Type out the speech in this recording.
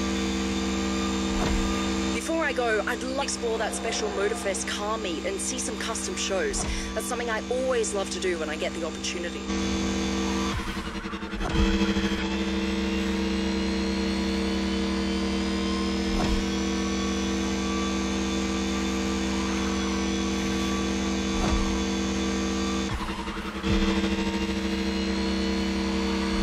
go, I'd love explore that special Motorfest car meet and see some custom shows. That's something I always love to do when I get the opportunity.